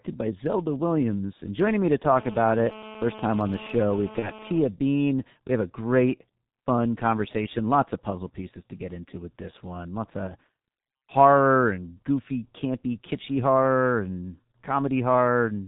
by Zelda Williams. And joining me to talk about it, first time on the show, we've got Tia Bean. We have a great, fun conversation, lots of puzzle pieces to get into with this one, lots of horror and goofy, campy, kitschy horror and comedy horror and